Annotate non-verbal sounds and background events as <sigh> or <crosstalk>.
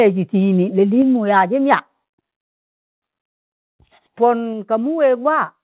nẹji ti yini la'liin mụ yaajim yaa, <noise> pọn ka mụ wẹẹg waa